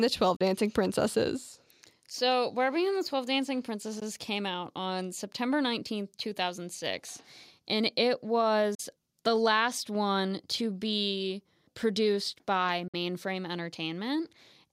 the 12 Dancing Princesses. So, Barbie and the 12 Dancing Princesses came out on September 19th, 2006, and it was the last one to be produced by Mainframe Entertainment.